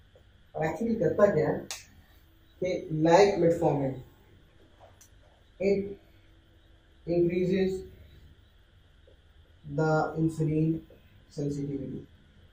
और एक्चुअली करता क्या है कि like metformin it increases the insulin sensitivity